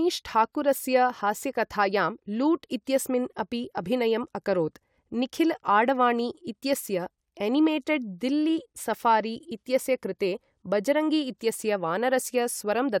रजनीशठाकुरस्य हास्यकथायां लूट् इत्यस्मिन् अपि अभिनयम् अकरोत्, निखिल आडवाणी इत्यस्य एनिमेटेड् दिल्ली सफारी इत्यस्य कृते बजरङ्गी इत्यस्य वानरस्य स्वरं